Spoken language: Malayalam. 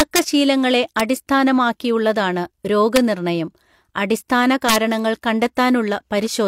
ഉറക്ക ശീലങ്ങളെ അടിസ്ഥാനമാക്കിയുള്ളതാണ് രോഗനിർണയം, അടിസ്ഥാന കാരണങ്ങൾ കണ്ടെത്താനുള്ള പരിശോധന.